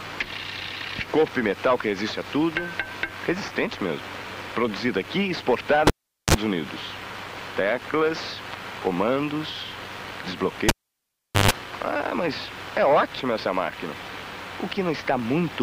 corpo de metal que resiste a tudo, resistente mesmo, produzida aqui e exportada Estados Unidos. Teclas, comandos, desbloqueios. Ah, mas é ótima essa máquina. O que não está muito